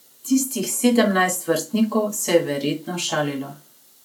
Tistih sedemnajst vrstnikov se je verjetno šalilo.